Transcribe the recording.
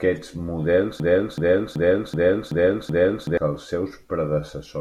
Aquests models que els seus predecessors.